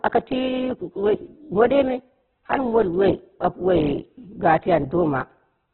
aka twi woi moɗoi har moi woi har gati an doma